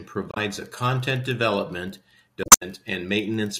provides a content-development, deployment, and maintenance